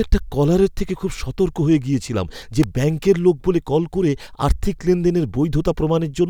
একটা কলারের থেকে খুব সতর্ক হয়ে গেছিলাম যে ব্যাংকের লোক বলে কল করে আর্থিক লেনদেনের বৈধতা প্রমাণের জন্য